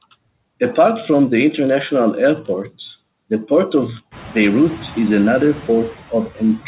Apart from the international airport, the Port of Beirut is another port of entry.